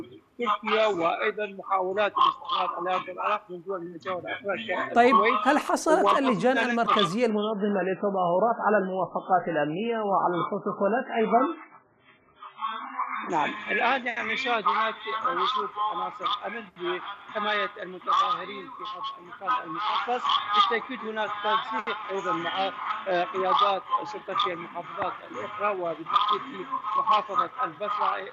تركيا وايضا محاولات الاستحواذ على هذا العراق من دول المجاورة طيب هل حصلت اللجان المركزيه المنظمه للتظاهرات على الموافقات الامنيه وعلى البروتوكولات ايضا؟ نعم الان يعني نشاهد هناك وجود عناصر امن لحمايه المتظاهرين في هذا المكان المخصص بالتاكيد هناك تنسيق ايضا مع قيادات سلطه المحافظات الاخرى وبالتحديد في محافظه البصره